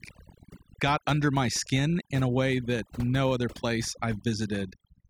got under my skin in a way that no other place I've visited